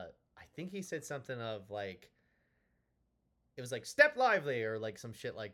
i think he said something of like it was like step lively or like some shit like